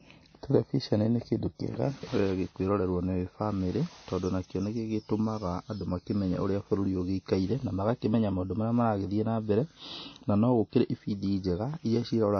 Terebiceni nĩ kĩndũ kĩega, kũĩrorerũo nĩ bamĩrĩ, tondũ nakĩo nĩgĩgĩtũmaga andũ makĩmenye ũrĩa bũrũri ũgĩikaire, na magakĩmenya maũndũ marĩa maragĩthiĩ na mbere, na no gũkĩrĩ ibindi njega, iria ciĩroragĩrũo